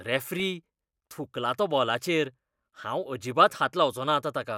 Referee, थुंकला तो बॉलाचेर. हांव अजिबात हात लावचोंना आतां ताका.